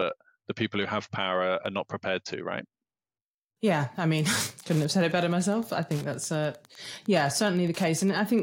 but the people who have power are, are not prepared to, right? Yeah, I mean, couldn't have said it better myself. I think that's, uh, yeah, certainly the case. And I think,